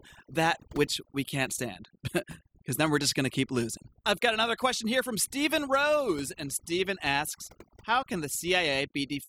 that which we can't stand, because then we're just going to keep losing. I've got another question here from Stephen Rose, and Stephen asks How can the CIA be